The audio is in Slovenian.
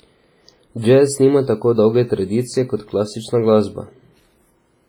Džez nima tako dolge tradicije kot klasična glasba.